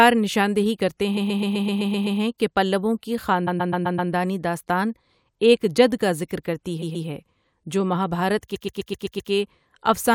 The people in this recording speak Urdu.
نشاندہی کرتے ہیں کہ پلّوؤں کی خاندانی داستان ایک جد کا ذکر کرتی ہے جو مہابھارت کے